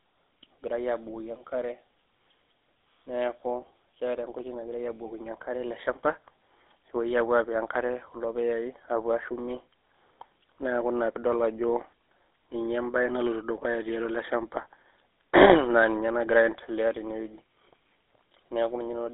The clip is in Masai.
ogirae abukoki enkare neeku keeta enkoitoi nagirae abukokinyie enkare ele shamba nepuoi apuo apik enkare kulo puyai apuo ashumie neku ina piidol ajo ninye embaye naloito dukuya tiatua ele shamba naa ninye nagira aendeleya tenewueji neku ninye nanu